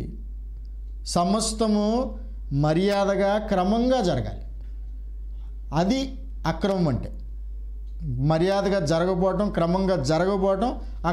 సమస్తము మర్యాదగా క్రమంగా జరగాలి అది అక్రమం అంటే మర్యాదగా జరగబోవటం క్రమంగా జరగబోవటం